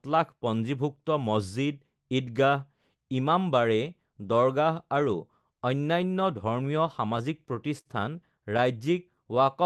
৭লাখ পঞ্জীভুক্ত মছজিদ, ইদগাহ, ইমামবাড়ে, দৰগাহ আৰু অন্যান্য ধৰ্মীয়, সামাজিক প্ৰতিষ্ঠান ৰাজ্যিক ৱাকফ